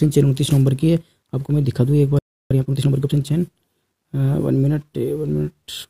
chain उनतीस नवंबर की है आपको मैं दिखा दूँ एक बार यहाँ पर उनतीस नवंबर की option chain one minute one minute